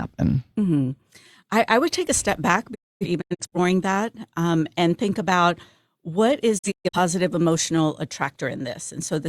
happen. Mm-hmm. I, I, would take a step back before even exploring that um, and think about what is the positive emotional attractor in this? And so this